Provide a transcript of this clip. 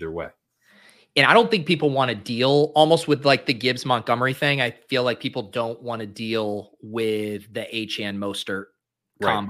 either way. And I don't think people want to deal almost with like the Gibbs Montgomery thing. I feel like people don't want to deal with the Achane Mostert combo.